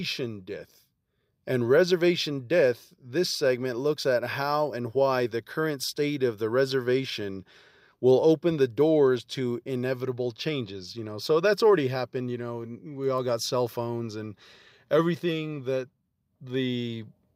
death. And reservation death, this segment looks at how and why the current state of the reservation will open the doors to inevitable changes, you know. So that's already happened, you know, we all got cell phones and everything that the